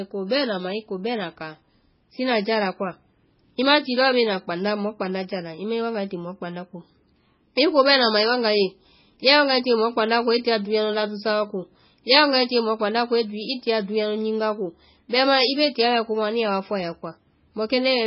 i ko bɛna ma, i ko bɛna káa, sinajáa la koa, i ma ti lɔɔ bee na kpandá mɔ kpandá jaa la, i ma i waŋga ti mɔ kpandá ko, i ko bɛna ma i waŋga ye, ya i waŋga tie mɔ kpandá ko i tia dúunya nu latusa wa kɔ, ya i waŋga tie mɔ kpandá ko i tia dúunya nu nyeŋ ko, bɛmaã i bee komu bɛɛ ko muɔ anu yaa wa fɔa ya koa. Mɔkɛndɛ́ i